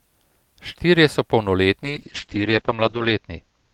Štirje so polnoletni, štirje pa mladoletni.